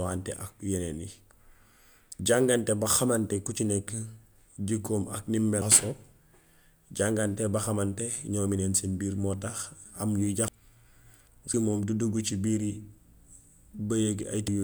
jaxasoohante ak yeneen yi; jàngante ba xamante ku ci nekk jikkoom ak nim mel jaxasoo. Jàngante ba xamante ñoomu neen ci seen biir moo tax am yuy jaxasoo paska moom du dugg ci biir bëy ak ay